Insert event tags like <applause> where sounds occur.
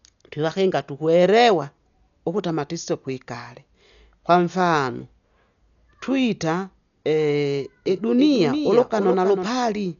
twivakinga tukwerewa, akutiti amatiso kwikale, kwamfano, twita <hesitation> idunia ulugano nalupali,